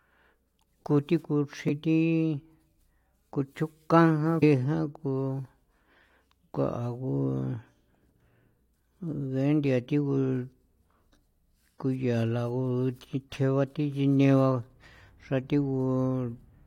ku thi ku chri thi ku kuchukan jan, jan, ku a kago ngee nthia thigu kuya la ku thithje ba thi gi neba xra thigu